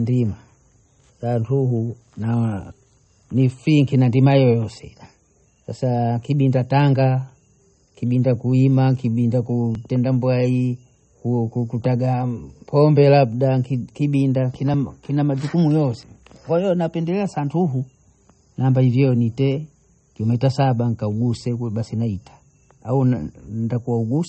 ndima, wantuhu mifii kina ndima yousela kwasaa kibinda tanga, kibinda kuima, kibinda kutenda mbwai, kutaga pombe labda, kibinda kina majukumu yose, kwa hiyo napendelea santuhu, namba hivyo nitee kimwita saba nkagusegu basi naita, au ntakayogusa